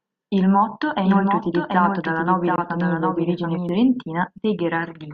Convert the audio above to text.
Il motto è inoltre utilizzato dalla nobile famiglia di origine fiorentina dei Gherardini.